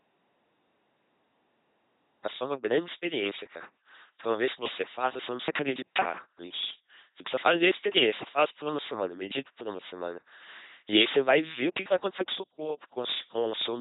meditação é uma grande experiência, cara. Porque uma vez que você faça, você não precisa acreditar nisso. Você precisa fazer a experiência. Faz por uma semana, medita por uma semana. E aí você vai ver o que que vai acontecer com o seu corpo, com, o s- com o seu